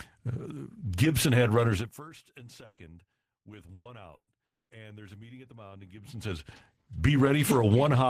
uh, Gibson had runners at first and second with one out. And there's a meeting at the mound, and Gibson says, Be ready for a one